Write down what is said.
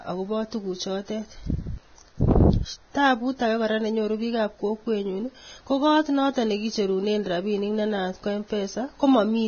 akobo shids inotet, tabut age neny'oru biik sb kokwenyun i ko koot noton nekicherunen rabinik ne naat ko m pesa komomiten